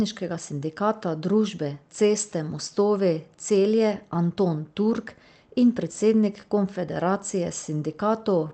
sindikata družbe Ceste mostovi Celje Anton Turk in predsednik Konfederacije sindikatov